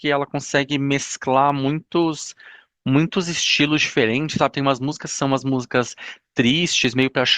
que ela consegue mesclar muitos muitos estilos diferentes, sabe? Tem umas músicas que são umas músicas tristes, meio pra